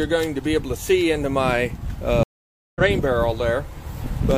going to be able to see into my uh, rain barrel there, but